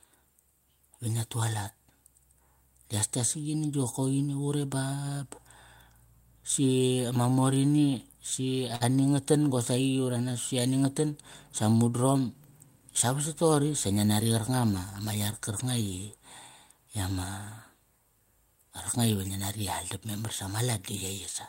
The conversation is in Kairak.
i ngia tualat. Dia as gia sagini gi qokoqini, quew ba, ba, si ma mor ini, si ani nga tan qosaqi qi varanas, si ani nga tan. Sa udrom, sa vasat toqori sa ngia nari qarkanga ama, ma yar karkanga i, ama, qarkanga ive ngi nari aldap memar sama lat di yai sa.